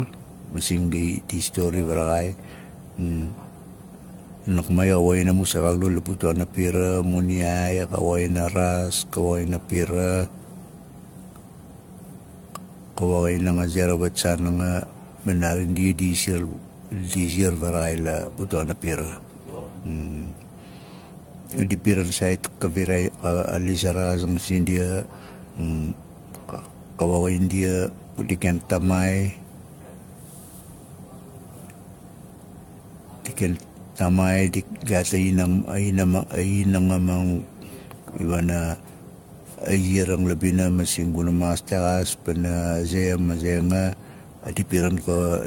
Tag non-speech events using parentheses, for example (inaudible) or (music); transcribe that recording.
nakmai xa woxin a mu saan faaugdul la butuaana pira. A mun yaai xa woxin a raas ka woxin nanga a ze ra wat saan nanga ma naari ndi di siar di ziar varaxai la butuaana pira a kari. A di piran saait ka viraai ka lis roxaazing sindia. (hesitation) ka woxin ndia di ken taamaai ndi ken tamaai di gaat a inang ainang ainangaming wana a iziaring la bina masing guna maas lexaas pana ze ma ze anga a di piran ka